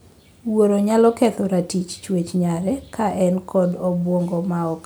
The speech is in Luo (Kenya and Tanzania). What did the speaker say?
Wuoro nyalo ketho ratich chuech nyare ka en kod obuongo ma ok